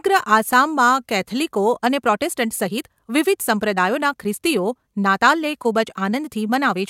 આસામમાં કૅથલિકો અને પ્રોટેસ્ટંટ સહિત વિવિધ સંપ્રદાયોના ખ્રિસ્તીઓ નાતાલને ખૂબ જ આનંદથી મનાવે